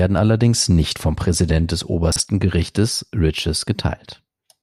werden allerdings nicht vom Präsident des Obersten Gerichtes, Riches, geteilt.